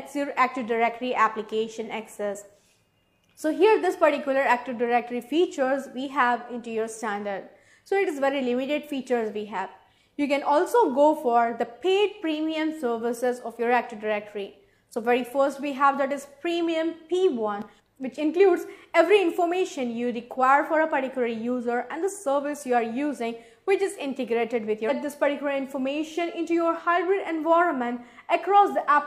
Azure Active Directory application access. So here this particular Active Directory features we have into your standard. So it is very limited features we have. You can also go for the paid premium services of your Active Directory. So very first we have that is premium P1 which includes every information you require for a particular user and the service you are using which is integrated with get this particular information into your hybrid environment across the